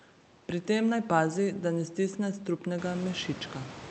Pri tem naj pazi, da ne stisne strupnega mešička.